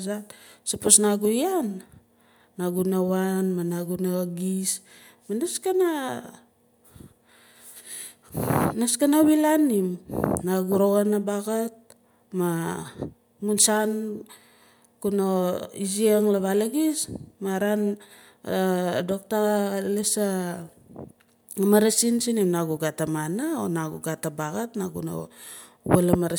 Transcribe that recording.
marazart sapos na gu yaan naguna wan ma nanguna gis ma nis kana wilan nim na gu roxan a baaxat ma amun saan kuna iziing la vaal agis? Maa araan a doctor ka lis a marasin sin nim nagu gat a money or nagu gat a baaxat kuna wul a